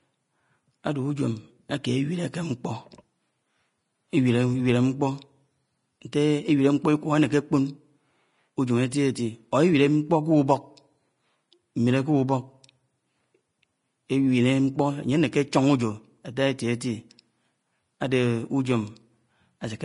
áde ujóm aké eẃileké nkpo, éwile nḱpo. eẃile nkṕo Ikiẃe ànye ańeké akpón ujóm etí etí or ewile nkpo ḱe úbok, mmile ké ubók, éwile ńkpo ónye aneke achon újó, attá etíetí ádé ujoḿ aśeke